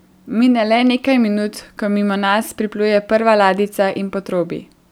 Mine le nekaj minut, ko mimo nas pripluje prva ladjica in potrobi.